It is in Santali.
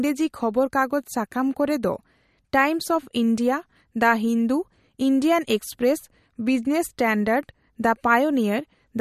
ᱤᱝᱨᱮᱡᱤ ᱠᱷᱚᱵᱚᱨ ᱠᱟᱜᱚᱡᱽ ᱥᱟᱠᱟᱢ ᱠᱚ ᱨᱮ ᱫᱚ Times of India, the Hindu, Indian Express, Business Standard, the Pioneer,